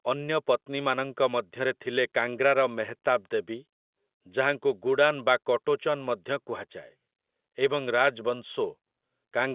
ଅନ୍ୟ ପତ୍ନୀମାନଙ୍କ ମଧ୍ୟରେ ଥିଲେ କାଙ୍ଗ୍ରାର ମେହତାବ ଦେବୀ, ଯାହାଙ୍କୁ ଗୁଡ଼ାନ୍ ବା କଟୋଚନ୍ ମଧ୍ୟ କୁହାଯାଏ, ଏବଂ ରାଜ୍ ବଂସୋ,